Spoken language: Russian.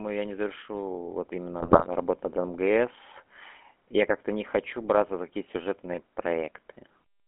я не завершу вот именно на работу над МГС, я как-то не хочу браться за какие-то сюжетные проекты.